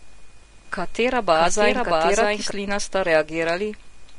Katera baza in katera kislina sta reagirali?